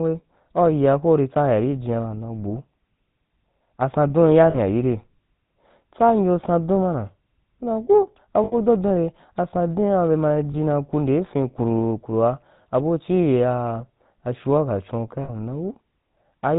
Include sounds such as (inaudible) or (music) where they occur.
we au yia ko kui tsayea ri jian ba mdam gbuu a seu dun iyan la rire tsu nyo san dun mana kudan gbu abuu dodon ire asendura be maji na kundai fin kurur kurua abuu chii a (hesitation) afyua uka chuan kai m dan wu